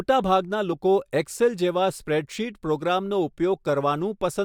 મોટાભાગના લોકો એક્સેલ જેવા સ્પ્રેડશીટ પ્રોગ્રામનો ઉપયોગ કરવાનું પસંદ